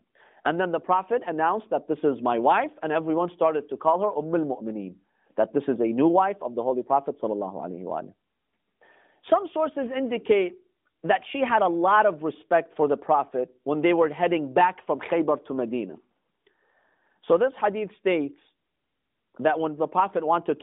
then the Prophet announced that this is my wife, and everyone started to call her Ummul Mu'mineen, that this is a new wife of the Holy Prophet. Some sources indicate that she had a lot of respect for the Prophet when they were heading back from Khaybar to Medina. So this hadith states that when the Prophet wanted